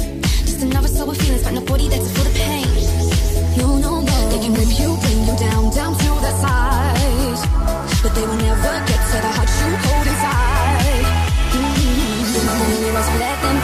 Just another soul with feelings, but nobody that's for the pain. No, no, no. They can rip you, bring you down, down to the side. But they will never get to the heart you hold inside. Mm-hmm. Only let them